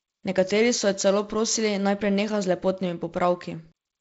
Nekateri so jo celo prosili naj preneha z lepotnimi popravki.